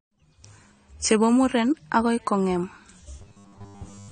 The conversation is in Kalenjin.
Chebo muren akoi kong'em.